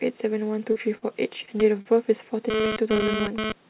eight seven one two three four H and date of birth is fourteen May two thousand and one